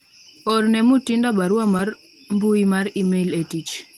orne Mutinda barua mar mbui mar email e tich